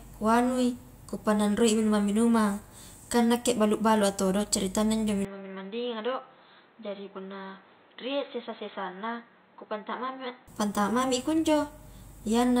kuanaui ku pananroi i minumang-minumang, kan nakke balu-balu a todo ceritanna injo minuman-minuman dinginga do jadi punna rie sesa-sesanna ku pantama mami, kupantama mami i kunjo iyana